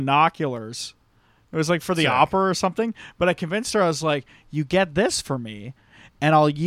binoculars. It was like for the Sick. opera or something. But I convinced her I was like, "You get this for me." And I'll